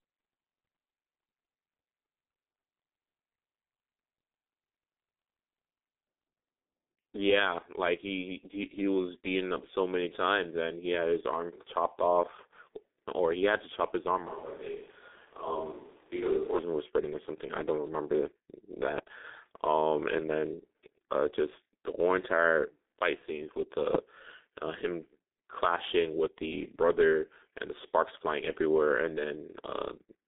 yeah. Like he he he was beaten up so many times, and he had his arm chopped off, or he had to chop his arm off, I think, um, because the poison was spreading or something. I don't remember that. Um, and then uh, just the whole entire fight scenes with the uh, him clashing with the brother and the sparks flying everywhere, and then uh,